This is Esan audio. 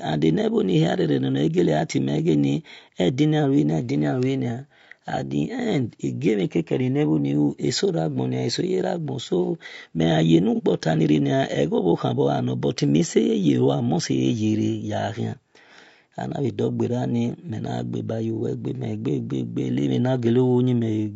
and aniwonihrere nagalehitami egani edinawuna wina atothe end ajiemikike nannwoniu asuragana asuyeraga asu megayeupọtaniran: ewhohivogana but mesayea moseyeyera yehina anivadogarani menagabauwaga mega gaga naminagale woyemiagae